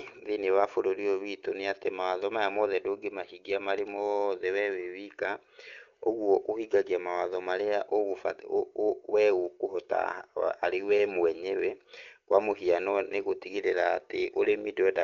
thĩiniĩ wa bũrũri ũyũ witũ nĩ atĩ mawatho maya mothe ndũngĩmahingia marĩ mothe we ũrĩ wika, ũguo ũhingagia mawatho marĩa we ũkũhota arĩ we mwenyewe. Kwa mũhiano nĩ gũtigĩrĩra atĩ ũrĩmi ndwendaga